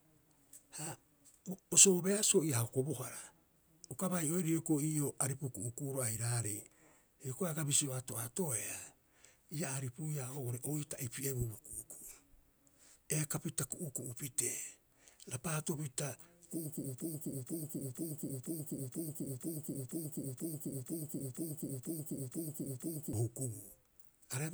Ha bo soobeasoo ia hokobohara uka bai'oerii hioko'i ii'oo aripu ku'uku'uro airaarei. Hioko'i aga bisio ato'atoea, ia aripuiia oo'ore o oita'i pie'oo oo'ore bo ku'uku'u, eakapita ku'uku'u pitee. Raapaato pita ku'uku'u bo hukubuu. Areha